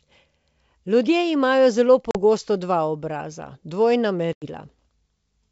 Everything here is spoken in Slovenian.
Ljudje imamo zelo pogosto dva obraza, dvojna merila.